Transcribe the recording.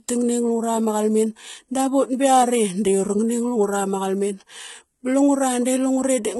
tanging lungura ma qalmin davut ba yiari de urangning lungura ma qalmin ba lungura de lungure de